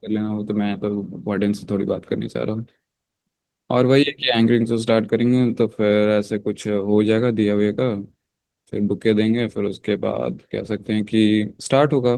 कर लेना वो तो मैं तो वार्डन से थोड़ी बात करनी चाह रहा हूँ और वही है कि एंकरिंग से स्टार्ट करेंगे तो फिर ऐसे कुछ हो जाएगा दिया हुए का फिर बुके देंगे फिर उसके बाद कह सकते हैं कि स्टार्ट होगा